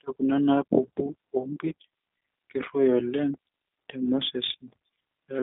Ore kunanaapuku oompit keruoyo oleng temasoesi